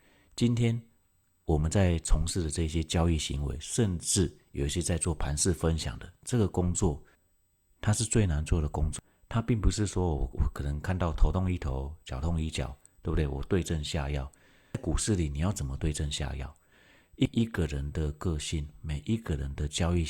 今天我们在从事的这些交易行为，甚至有一些在做盘式分享的这个工作，它是最难做的工作它并不是说我我可能看到头痛医头，脚痛医脚，对不对？我对症下药。股市里，你要怎么对症下药？因一个人的个性，每一个人的交易